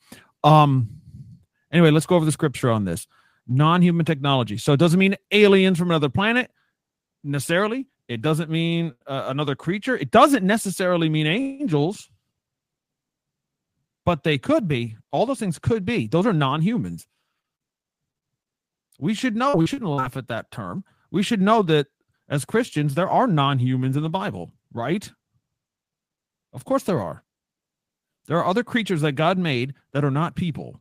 Um. Anyway, let's go over the scripture on this non-human technology. So it doesn't mean aliens from another planet necessarily. It doesn't mean uh, another creature. It doesn't necessarily mean angels but they could be. All those things could be. Those are non humans. We should know. We shouldn't laugh at that term. We should know that as Christians, there are non humans in the Bible, right? Of course, there are. There are other creatures that God made that are not people,